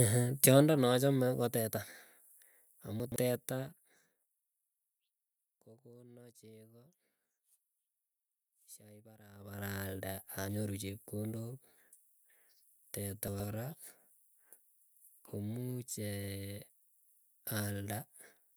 Ekhe tiondok nachame koo teta. Amuu teta kokono chogoo, shaip parapara alde anyoru chepkondek. Teta kora komuuch alda